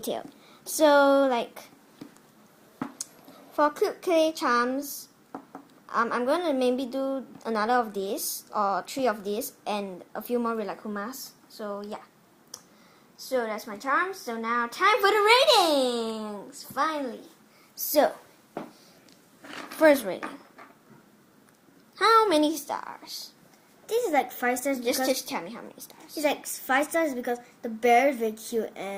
detailed. So like for cute clay charms, um, I'm going to maybe do another of these, or three of these, and a few more Rilakumas. So, yeah. So, that's my charm. So, now time for the ratings! Finally. So, first rating. How many stars? This is like five stars. Just, just tell me how many stars. It's like five stars because the bear is very cute